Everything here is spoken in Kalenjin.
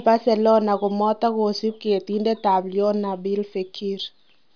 Barcelona komotogosiib getindet ab Lyon Nabil Fekir.